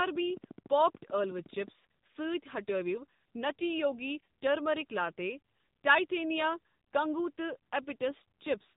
B popped ٲلوٕ chips سۭتۍ ہٹاو نَٹی یوگی ٹٔرمٔرِک لاتے ، ٹایٹینِیا کنٛگو تہٕ ایپٹس چپس